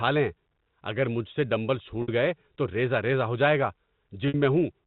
لیں، اگر مجھ سے ڈمبلز چھوٹ گئے تو ریزہ ریزہ ہو جائے گا، جم میں ہوں